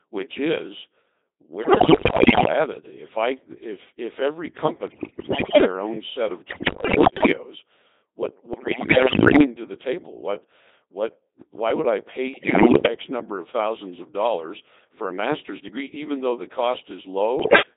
which is where is the value added? If, I, if, if every company makes their own set of tutorial videos, what, what are you guys bringing to the table? What, what, why would I pay you X number of thousands of dollars for a master's degree, even though the cost is low